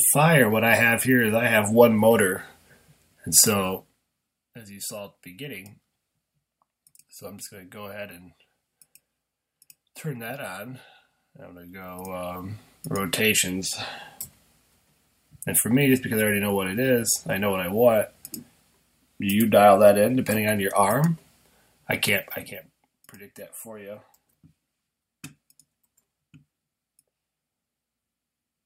fire, what I have here is I have one motor. And so, as you saw at the beginning, so I'm just going to go ahead and turn that on. I'm going to go um, rotations. And for me, just because I already know what it is, I know what I want, you dial that in depending on your arm. I can't I can't predict that for you.